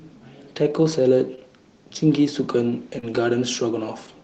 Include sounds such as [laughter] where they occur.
[noise] Taco Salad Jingisukan and Garden Stroganoff